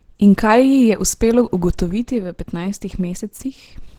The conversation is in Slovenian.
In kaj ji je uspelo ugotoviti v petnajstih mesecih?